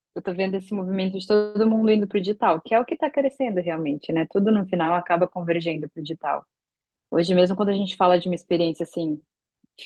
eu tô vendo esse movimento de todo mundo indo pro digital, que é o que tá crescendo realmente, né? Tudo no final acaba convergendo pro digital. Hoje mesmo, quando a gente fala de uma experiência, assim,